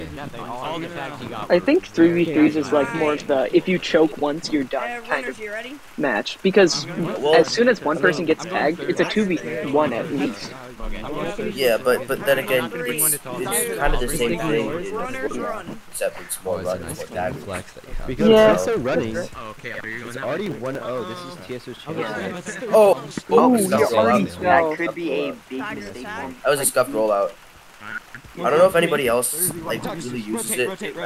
I think 3v3s is like more of the if you choke once you're done kind of match because as soon as one person gets tagged, it's a 2v1 at least. Yeah, but but then again, it's, it's kind of the same thing, except it's more running, more damage. Because yeah. TSO running, oh, it's already 1-0, this is TSO's chance. Oh! Oh, that could be a big mistake. That was a scuffed rollout. I don't know if anybody else like really uses it in